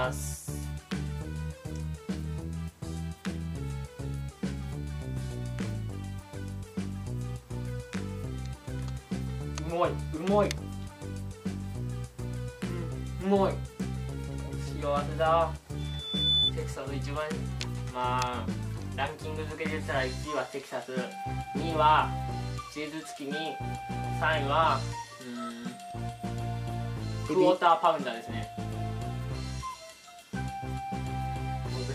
すうまいうまいもう幸せだテキサス一番まあランキング付けで言ったら1位はテキサス2位はチーズ付きに3位はうんクォーターパウンダーですね僕